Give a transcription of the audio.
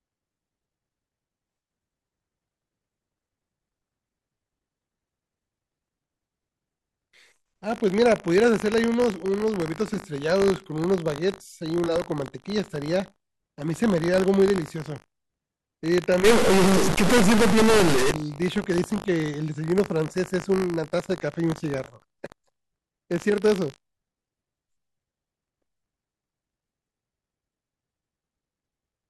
Ah, pues mira, pudieras hacerle ahí unos, unos huevitos estrellados con unos baguettes ahí un lado con mantequilla, estaría, a mí se me haría algo muy delicioso. Eh, también, oye, ¿qué tan cierto tiene el, el dicho que dicen que el desayuno francés es una taza de café y un cigarro? ¿Es cierto eso?